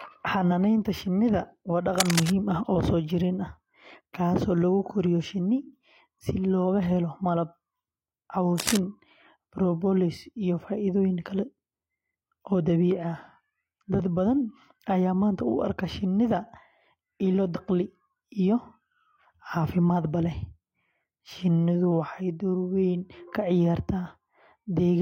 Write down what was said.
Xanaanaynta shinnida waa dhaqan muhiim ah oo soo jireen ah, kaasoo lagu koriyo shinni si looga helo malab, cawsin, propolis, iyo faa’iidooyin kale oo dabiici ah. Dad badan ayaa maanta u arka shinnida ilo dakhli iyo caafimaadba leh. Shinnidu waxay door weyn ka ciyaartaa